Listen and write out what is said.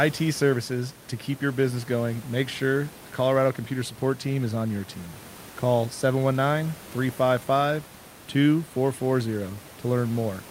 IT services to keep your business going, make sure the Colorado Computer Support team is on your team. Call 719 355 2440 to learn more.